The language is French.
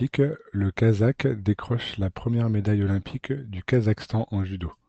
le Kazakh décroche la première médaille olympique du Kazakhstan en judo.